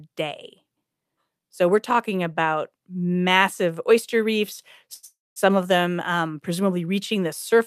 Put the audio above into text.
day so we're talking about massive oyster reefs, some of them um, presumably reaching the surface,